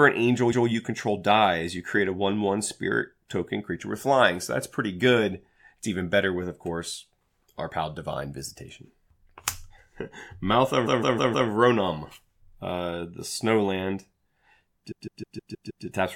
an angel you control dies, you create a 1 1 spirit token creature with flying. So that's pretty good. It's even better with, of course, our pal Divine Visitation. Mouth of Ronom uh, the Snowland. It taps